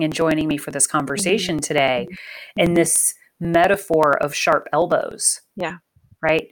and joining me for this mm-hmm. conversation mm-hmm. today mm-hmm. and mm-hmm. this metaphor of sharp elbows yeah right